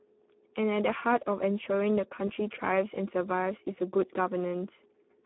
and at the heart of ensuring the country thrives and survives is A good governance